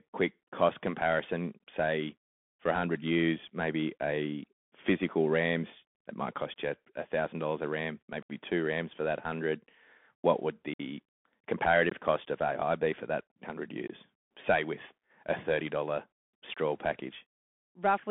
quick cost comparison, say for 100 ewes, maybe a physical Rams that might cost you $1,000 a RAM, maybe two Rams for that 100. What would the comparative cost of AI be for that 100 ewes? Say with a $30 straw package roughly